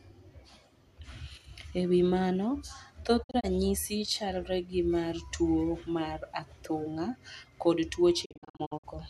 E wi mano, thoth ranyisi chalre gi mar tuwo mar athung'a kod tuoche mamoko.